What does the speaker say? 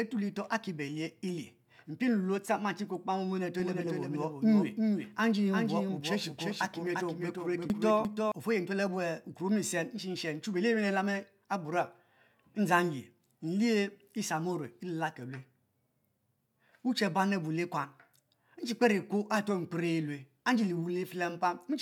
atue litoh atue litoh akie belie ehie mpie nlue le octcham ma che kper okpoma mom are olebile bo onyou nyue nji mbuong wuchi achi kuor akimi nyue ntuole abue wumisen wurang abu bebune mi nlie nlie nsam ome nlal kelue wuche ban abu likuan ichi kper ikuo are mkpere ilue anji awu lite le mpam nche